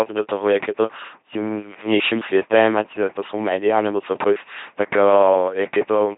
do toho, jak je to tím vnějším světem, ať to jsou média nebo cokoliv, tak eh, jak je to